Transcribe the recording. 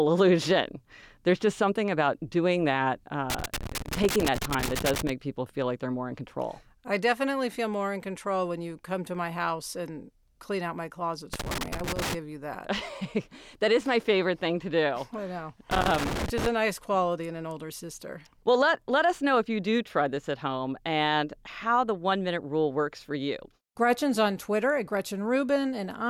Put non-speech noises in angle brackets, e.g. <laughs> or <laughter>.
<laughs> illusion. There's just something about doing that, uh, taking that time that does make people feel like they're more in control. I definitely feel more in control when you come to my house and clean out my closets for me. I will give you that. <laughs> that is my favorite thing to do. I know. Um, Which is a nice quality in an older sister. Well, let, let us know if you do try this at home and how the one minute rule works for you. Gretchen's on Twitter at Gretchen Rubin, and